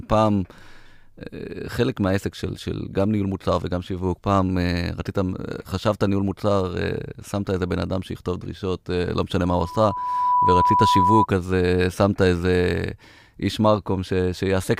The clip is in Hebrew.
פעם... אה, חלק מהעסק של, של גם ניהול מוצר וגם שיווק. פעם אה, רצית, אה, חשבת ניהול מוצר, שמת איזה בן אדם שיכתוב דרישות, לא משנה מה הוא עשה, ורצית שיווק, אז שמת איזה איש מרקום ש, שיעשה